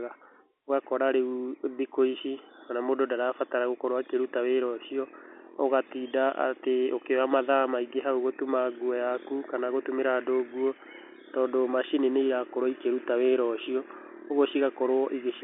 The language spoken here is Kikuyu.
ũgakora rĩu thikũ ici ona mũndũ ndarabatara gũkorũo akĩruta wĩra ũcio, ũgatinda atĩ ũkĩoya mathaa maingĩ hau gũtuma nguo yaku kana gũtumĩra andũ nguo, tondũ macini nĩ irakorũo ĩkĩruta wĩra ũcio. Ũguo cigakorũo